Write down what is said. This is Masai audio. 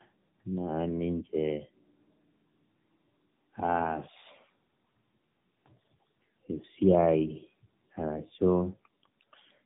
na ninche aas esiai ashu